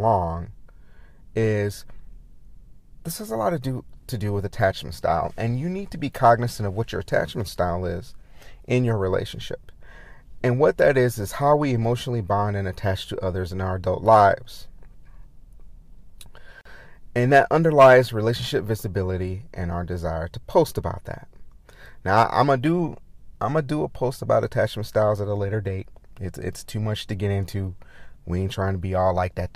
along, is this has a lot to do to do with attachment style, and you need to be cognizant of what your attachment style is in your relationship. And what that is, is how we emotionally bond and attach to others in our adult lives. And that underlies relationship visibility and our desire to post about that. Now, I'm going to do. I'm gonna do a post about attachment styles at a later date. It's it's too much to get into. We ain't trying to be all like that